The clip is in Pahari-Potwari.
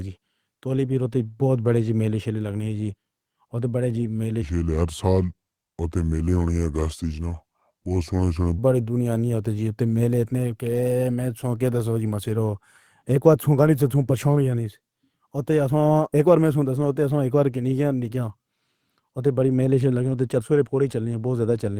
جی توڻی پیر بہت وڈے میلے لگݨ جی۔ اوہ تاں وڈے ہی میلے ہر سال۔ اُتّے میلے گشت دے دناں بہت سنہرے وڈے دنیا والے اُتّے اُتّے میلے اِتنے کہ میں اُنہاں دی دسویں وچ شامل۔ اُتّے اک واری میں دسواں اک واری کیتا۔ اُتّے وڈی محنت لگی اُتّے سویرے پوڑی چلدیاں، بہت زیادہ چلدیاں